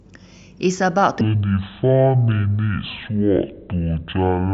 it's about twenty four minutes walk to Jalan